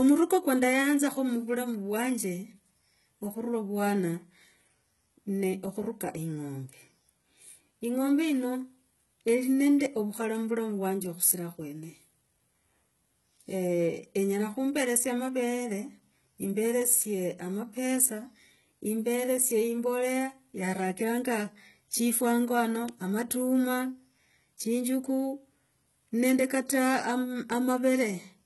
omuruke kwa ndayanzakho muvulamu vwanje okhurula vwana ne, okhuruka ing’ombe. Ing’ombe yino ili nende ovukhala muvulamu uwanje khusira khwene enyela khumberesia mavere. Imberesie amapesa imberesie imboleha yarakiranga chifwa hango hano, matuma chinjuku nende kata ama amavere